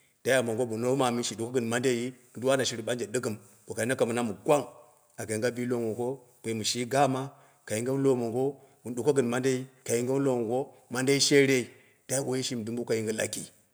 dai any lowo mami shi ɗuko gɨn mandei? Ana shirė ɓangje ɗɨgɨm, bo kai nako mina mɨ gwanga aka yinge bii lowo mongo boim shi gaama wun ɗuko gɨn mandei, lowo mongo mande sherei, woyi shimi ɗim boka yinge laki